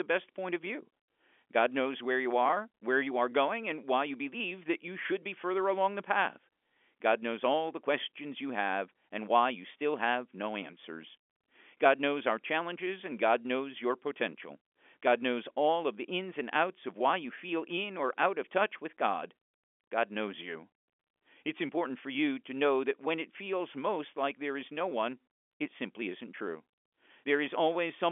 best point of view. God knows where you are, where you are going, and why you believe that you should be further along the path. God knows all the questions you have and why you still have no answers. God knows our challenges and God knows your potential. God knows all of the ins and outs of why you feel in or out of touch with God. God knows you. It's important for you to know that when it feels most like there is no one, it simply isn't true. There is always